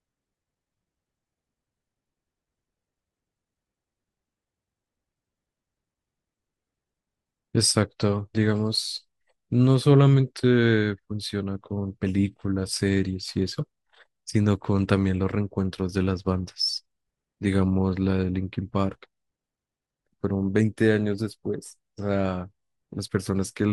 exacto. Digamos, no solamente funciona con películas, series y eso, sino con también los reencuentros de las bandas. Digamos, la de Linkin Park, fueron 20 años después. O sea, las personas que